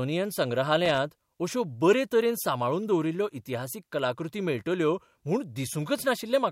संग्रहालयांत अश्यो बरे तरेन सांबाळून दवरिल्ल्यो इतिहासीक कलाकृती मेळटल्यो म्हूण दिसूंकच नाशिल्लें म्हाका.